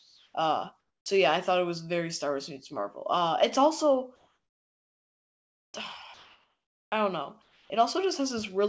Uh, so yeah, I thought it was very Star Wars meets Marvel. Uh, it's also, I don't know. It also just has this really